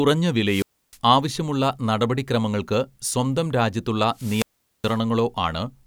കുറഞ്ഞ വിലയോ ആവശ്യമുള്ള നടപടിക്രമങ്ങൾക്ക് സ്വന്തം രാജ്യത്തുള്ള നിയമനിയന്ത്രണങ്ങളോ ആണ്